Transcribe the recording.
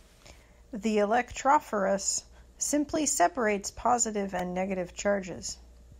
The electrophorus simply separates positive and negative charges.